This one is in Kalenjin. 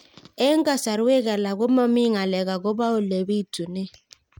Eng' kasarwek alak ko mami ng'alek akopo ole pitunee